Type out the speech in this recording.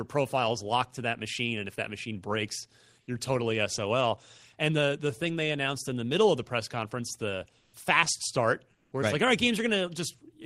profile is locked to that machine, and if that machine breaks, you're totally SOL. And the the thing they announced in the middle of the press conference, the fast start, where it's right. like, all right, games are gonna just